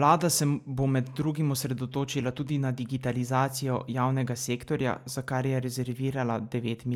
Vlada se bo med drugim osredotočila tudi na digitalizacijo javnega sektorja, za kar je rezervirala devet